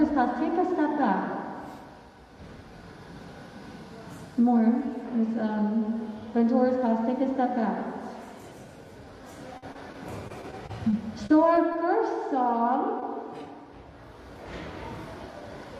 class, take a step back. More. Ms. Um, Ventura's class, take a step back. So our first song,